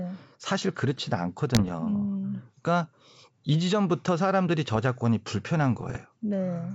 사실 그렇지는 않거든요. 음. 그러니까 이 지점부터 사람들이 저작권이 불편한 거예요. 네.